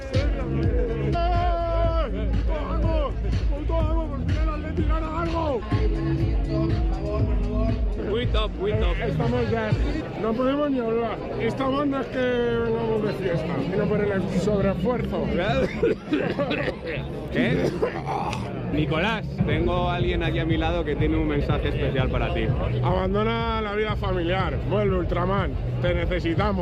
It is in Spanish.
top, muy top. Estamos ya, no podemos ni hablar. Esta banda es que vengamos de fiesta, sino por el sobreesfuerzo. ¿Qué? ¿Eh? Nicolás, tengo alguien aquí a mi lado que tiene un mensaje especial para ti. Abandona la vida familiar, vuelve Ultraman, te necesitamos.